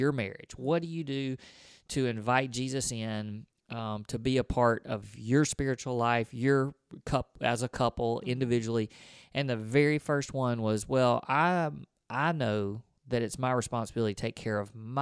marriage what do you do to invite jesus in um, to be a part of your spiritual life your cup as a couple individually and the very first one was well i i know that it's my responsibility to take care of my